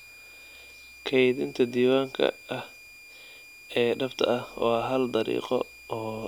Kaydinta diwaanka ah ee dhabta ah waa hal dariiqo oo